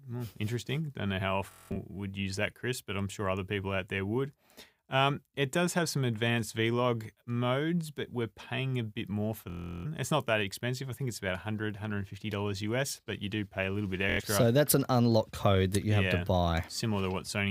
well, interesting. Don't know how often would use that, Chris, but I'm sure other people out there would. Um, it does have some advanced vlog modes, but we're paying a bit more for one. It's not that expensive. I think it's about $100, $150 US, but you do pay a little bit extra. So that's an unlock code that you have yeah, to buy. Similar to what Sony